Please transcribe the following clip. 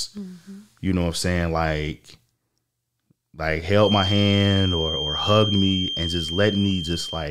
mm-hmm. you know what I'm saying, like like held my hand or or hugged me and just let me just like